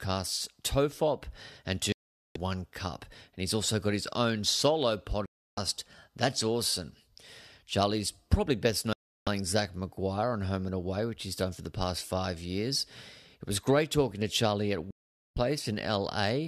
podcasts Tofop and Two One Cup. And he's also got his own solo podcast, That's Awesome. Charlie's probably best known playing Zach McGuire on Home and Away, which he's done for the past five years. It was great talking to Charlie at place in LA.